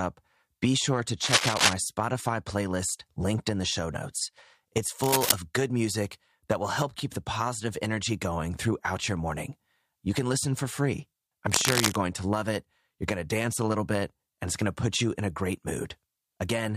up, be sure to check out my Spotify playlist linked in the show notes. It's full of good music that will help keep the positive energy going throughout your morning. You can listen for free. I'm sure you're going to love it. You're going to dance a little bit, and it's going to put you in a great mood. Again,